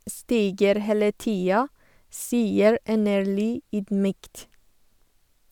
stiger hele tida, sier Enerly ydmykt.